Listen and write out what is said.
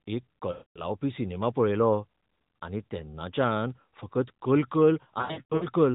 एक कलकलावपी सिनेमा पळयलो, आनी तेन्नाच्यान फकत कलकल आनी कलकल!